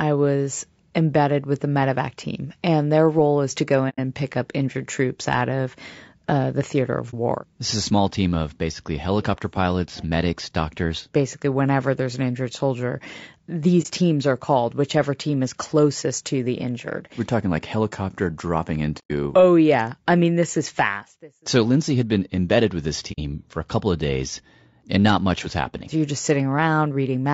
I was embedded with the medevac team, and their role is to go and pick up injured troops out of uh, the theater of war. This is a small team of basically helicopter pilots, medics, doctors. Basically, whenever there's an injured soldier, these teams are called, whichever team is closest to the injured. We're talking like helicopter dropping into. Oh, yeah. I mean, this is fast. This is- so Lynsey had been embedded with this team for a couple of days and not much was happening. So you're just sitting around reading